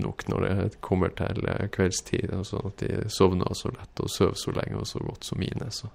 nok når det kommer til kveldstid og sånn at de sovner så lett og sover så lenge og så godt som mine, så...